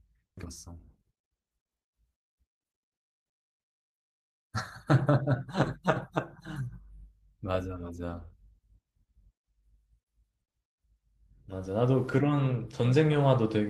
봤어. 맞아, 맞아. 맞아. 나도 그런 전쟁 영화도 되게